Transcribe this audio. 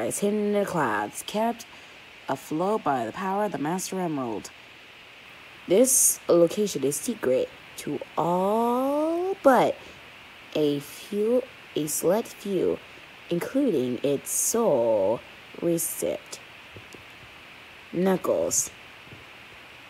hidden in the clouds, kept afloat by the power of the Master Emerald. This location is secret to all but a few, a select few, including its sole recipient, Knuckles.